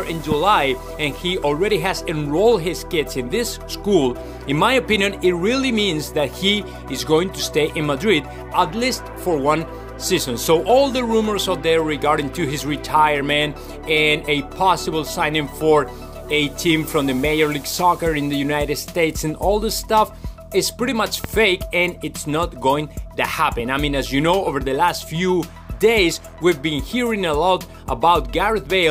in July and he already has enrolled his kids in this school, in my opinion, it really means that he is going to stay in Madrid at least for one season. So all the rumors out there regarding to his retirement and a possible signing for a team from the Major League Soccer in the United States and all this stuff is pretty much fake and it's not going to happen. I mean, as you know, over the last few days, we've been hearing a lot about Gareth Bale